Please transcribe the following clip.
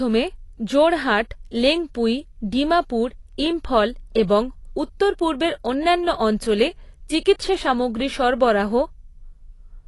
মাধ্যমে জোড়হাট, লেঙপুই, ডিমাপুর, ইম্ফল এবং উত্তর পূর্বের অন্যান্য অঞ্চলে চিকিৎসা সামগ্রী সরবরাহ